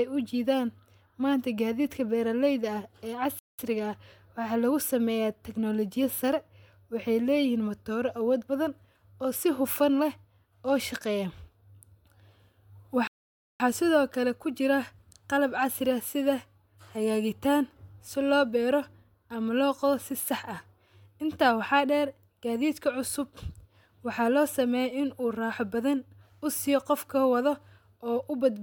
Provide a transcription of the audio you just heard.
ujidhan manta gaadhitka beera layda casriga ah waxa lagusameya technology ya saare. Waxay layhin matoro awood badaan oo si hufaan leeh oo shaqeya. Waxa sidho kale kujira qalaab casriya sidha xagagitaan sidha loo beero ama logadho si sax aah. Intaa waxa deer gaditka cusub waxa loo sameya u raxa badan usiyo qofka waadho oo ubadbadho